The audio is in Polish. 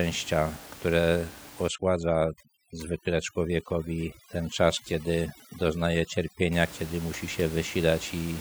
szczęścia, które osładza zwykle człowiekowi ten czas, kiedy doznaje cierpienia, kiedy musi się wysilać i